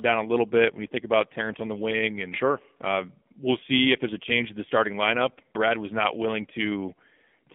down a little bit when you think about Terrence on the wing. And sure, uh, we'll see if there's a change to the starting lineup. Brad was not willing to